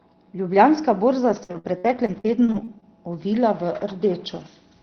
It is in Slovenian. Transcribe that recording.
Ljubljanska borza se je v preteklem tednu ovila v rdečo.